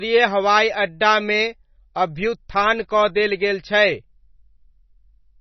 हवाइ अड्डामे अभ्युत्थान कऽ देल गेल छै।